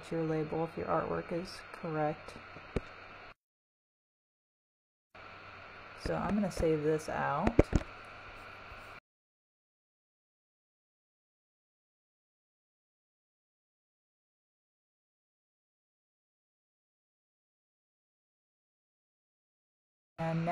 your label if your artwork is correct. So I'm going to save this out. And